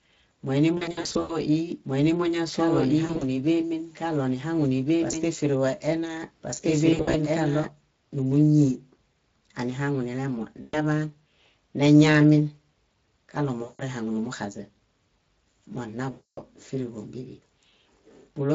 Moini móñasoo íi kaɭo nihaŋun níḃe min paske fíriġo ena, éḃe min kaɭo númuñii anihaŋunilemo, neḃaan neñamin kaɭo momurehaŋunumuxaźen. Monna fíriġo ombiḃi. Bulo